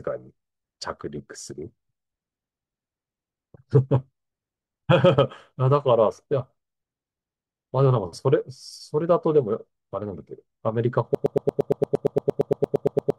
かに着陸する。あだから、いや、まあでもなんか、それ、それだとでも、あれなんだっけど、アメリカ本